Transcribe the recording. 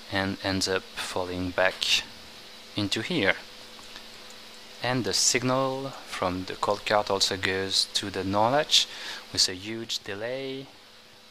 and ends up falling back into here and the signal from the cold cart also goes to the NOR latch with a huge delay